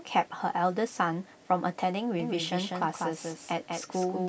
kept her elder son from attending revision classes at school